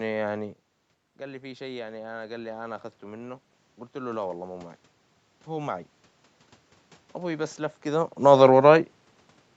يعني قال لي في شي يعني أنا أخذته منه قلت له لا والله مو معي، وهو معي، ابوي بس لف كذا وناظر وراي